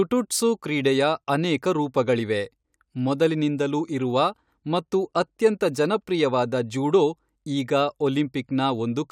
ಟುಟುಟ್ಸು ಕ್ರೀಡೆಯ ಅನೇಕ ರೂಪಗಳಿವೆ, ಮೊದಲಿನಿಂದಲೂ ಇರುವ ಮತ್ತು ಅತ್ಯಂತ ಜನಪ್ರಿಯವಾದ ಜೂಡೋ ಈಗ ಒಲಿಂಪಿಕ್ನ ಒಂದು